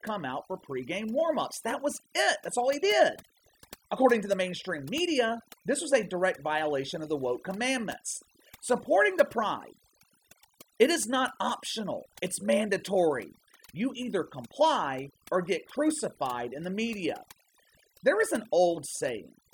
come out for pregame warmups. That was it. That's all he did. According to the mainstream media, this was a direct violation of the woke commandments. Supporting the pride, it is not optional, it's mandatory. You either comply or get crucified in the media. There is an old saying